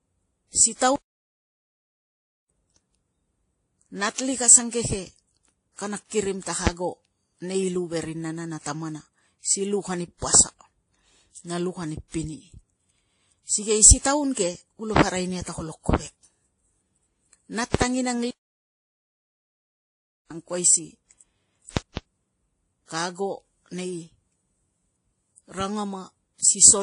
Si taun natlik asangeke kana kirim ta ka ago nei lu ve ri nana na tamana si luk ani pasa na luk ani pini. Sikei si taun ke kulapa arai nia ta kolo kovek, nat tanginang lik, angkuai si ka ago nei rangama si solo